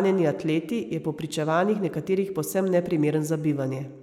atleti, je po pričevanjih nekaterih povsem neprimeren za bivanje.